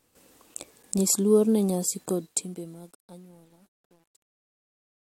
Nyis luor ne nyasi koda timbe mag anyuola kuom timo kaka